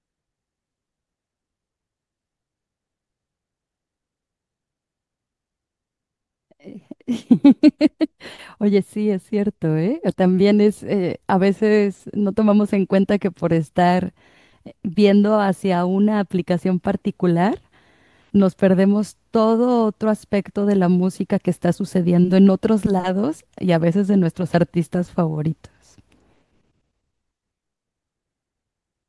Oye, sí, es cierto, ¿eh? También es, eh, a veces no tomamos en cuenta que por estar eh, viendo hacia una aplicación particular, nos perdemos todo otro aspecto de la música que está sucediendo en otros lados y a veces de nuestros artistas favoritos.